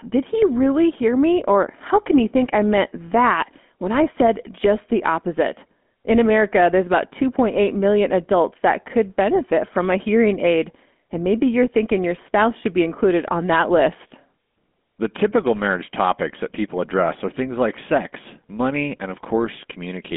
did he really hear me? Or how can he think I meant that when I said just the opposite? In America, there's about 2.8 million adults that could benefit from a hearing aid. And maybe you're thinking your spouse should be included on that list. The typical marriage topics that people address are things like sex, money, and of course, communication.